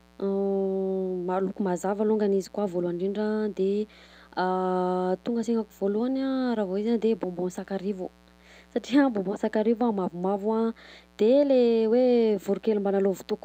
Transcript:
maro loko mazava longany izy koa voalohany ndrindra a de tonga ansainako voalohany raha vao izy a de bonbon sakarivo satria bonbon sakarimbo a mavomavo a de le hoe vorokely mbana lôvoto